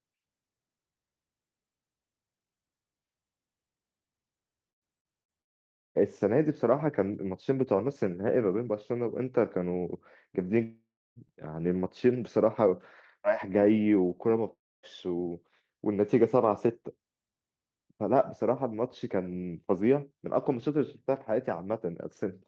السنة دي بصراحة كان الماتشين بتوع نص النهائي ما بين برشلونة وإنتر كانوا جامدين يعني الماتشين بصراحة رايح جاي والكرة ما بتقفش و... والنتيجة سبعة ستة فلا بصراحة الماتش كان فظيع من أقوى الماتشات اللي شفتها في حياتي عامة أصلا